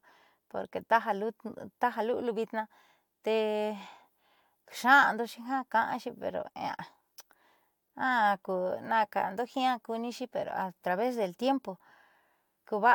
porque taja luliu vitnaa tee xa'ando jaka'anxi pero ña'a naa kaando jiaa kuuniixi pero atravez del tiempo kuuva'a